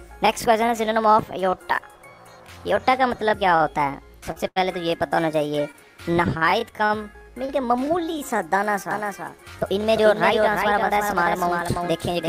next question है synonym of iota iota का मतलब क्या होता है सबसे पहले तो ये पता होना चाहिए नहायत कम मीन के मामूली सा दाना सा तो इनमें जो राइट आंसर हमारा बताया स्मॉल अमाउंट देखें ये कितना